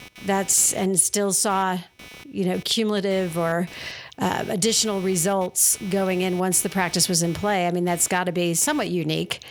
that's and still saw you know, cumulative or uh, additional results going in once the practice was in play. I mean, that's got to be somewhat unique.